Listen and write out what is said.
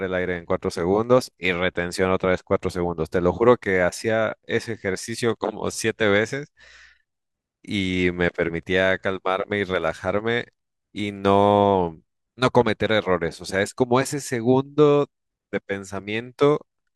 el aire en cuatro segundos y retención otra vez cuatro segundos. Te lo juro que hacía ese ejercicio como siete veces y me permitía calmarme y relajarme y no, no cometer errores. O sea, es como ese segundo de pensamiento